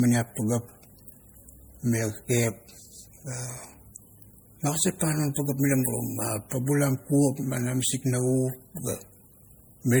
inaminiap pagap me kakep, ga magasarpang non pagap mila murum. Pabulam kuop mana misik navup, ga me